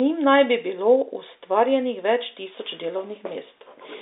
njim naj bi bilo ustvarjenih več tisoč delovnih mest.